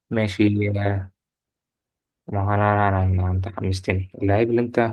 ماشي ما هو انا انا انا أنا- انت حمستني اللعيب اللي انت ما